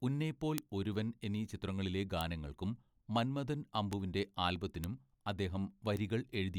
ഉന്നൈപോൽ ഒരുവൻ എന്നീ ചിത്രങ്ങളിലെ ഗാനങ്ങൾക്കും മൻമഥൻ അമ്പുവിൻ്റെ ആൽബത്തിനും അദ്ദേഹം വരികൾ